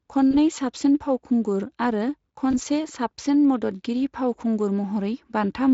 खननै साबसिन फावखुंगुर आरो खनसे साबसिन मददगिरि फावखुंगुर महरै बान्था